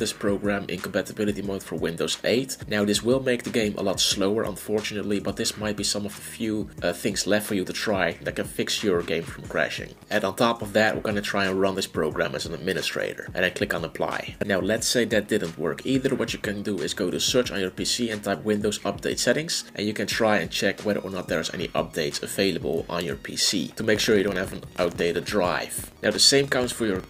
this program in compatibility mode for Windows 8. Now this will make the game a lot slower unfortunately, but this might be some of the few uh, things left for you to try that can fix your game from crashing. And on top of that, we're gonna try and run this program as an administrator and then click on apply. Now let's say that didn't work either, what you can do is go to search on your PC and type Windows Update Settings and you can try and check whether or not there's any updates available on your PC to make sure you don't have an outdated drive. Now the same counts for your